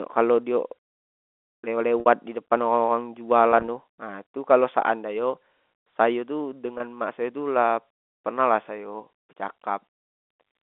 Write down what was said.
tengok kalo diok lewat-lewat di depan orang bejualan tu, nah kalo seandai nyo sayo tu dengan mak sayo tu lah pernah lah ayo becakap